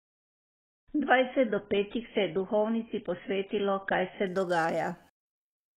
Dvajset do petih se je duhovnici posvetilo, kaj se dogaja.